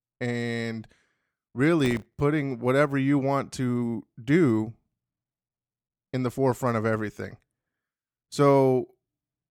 And really putting whatever you want to do in the forefront of everything. So